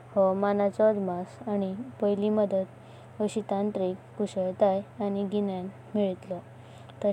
हावामानाचो अदमस आनी पैली मजता। अशिं तांत्रिकं कुशलताय आनी ज्ञान मेलायतालों।